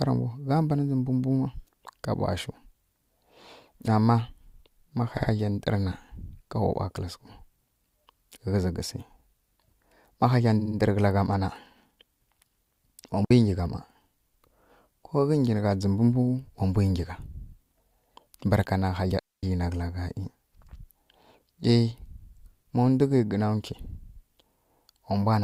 hara mbu kaɓowa shu amam ma hagla ndǝr na kaɓo ɓa kǝlǝ sǝghǝu gheze gǝsi ma hagla ndǝr kǝlagha mana wa mbwi ngyi gha ma ko ghi ngyi negha dzimbǝ mbu wa mbwi ngyigha barka na hagla ɗagli na kǝla gha eeh, ma ndwǝghi gǝna nkwi wa mbwa